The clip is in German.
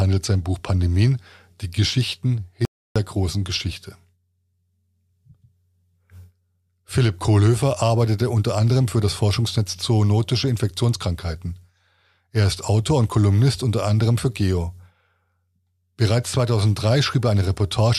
behandelt sein Buch Pandemien die Geschichten hinter der großen Geschichte. Philipp Kohlhöfer arbeitete unter anderem für das Forschungsnetz Zoonotische Infektionskrankheiten. Er ist Autor und Kolumnist unter anderem für Geo. Bereits 2003 schrieb er eine Reportage